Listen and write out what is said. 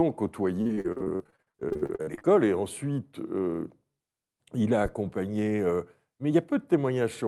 côtoyés euh, euh, à l'école et ensuite euh, il a accompagné. mais il y a peu de témoignages sur